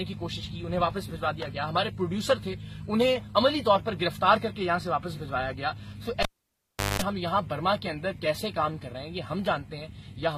کی کوشش کی انہیں واپس دیا گیا ہمارے پروڈیوسر تھے انہیں عملی طور پر گرفتار کر کے یہاں سے واپس بھیجوایا گیا تو ہم یہاں برما کے اندر کیسے کام کر رہے ہیں یہ ہم جانتے ہیں یا